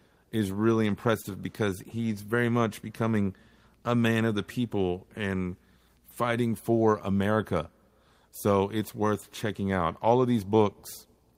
is really impressive because he's very much becoming a man of the people and fighting for America. So, it's worth checking out. All of these books,